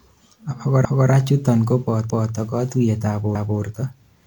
abakora chuton koboto kotuyet ab borto,